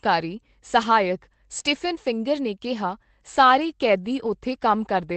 ਸਹਾਇਕ Stephen Finger ਨੇ ਕਿਹਾ, ਸਾਰੇ ਕੈਦੀ ਉੱਥੇ ਕੰਮ ਕਰਦੇ